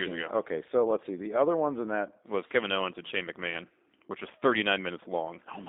two years ago. Okay, so let's see. The other ones in that was Kevin Owens and Shane McMahon, which was 39 minutes long. Oh